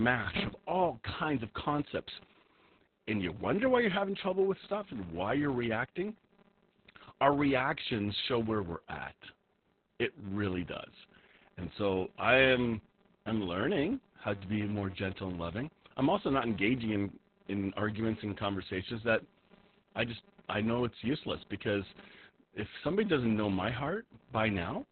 mash of all kinds of concepts. And you wonder why you're having trouble with stuff and why you're reacting. Our reactions show where we're at. It really does. And so I am I'm learning how to be more gentle and loving. I'm also not engaging in in arguments and conversations that I just I know it's useless because if somebody doesn't know my heart by now,